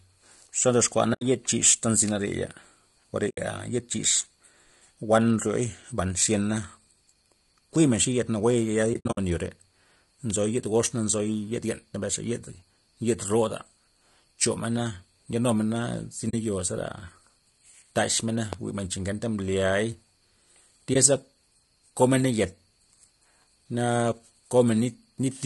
ze ndoxkuana yed chix ta nzi re'ya, jware'ya yed chix wan nrio'y ba nxyena, kuymen xe nya yed nawue nya' jwa'na yed numen yo're, nzo yed gox na nzo yed yen' mbesxa yed yed ro'da chomena ndya numena zina yoba'za zera taxmena jwi'men cha na ngenta mbli'ay, tya'za komena yet na komen nit nit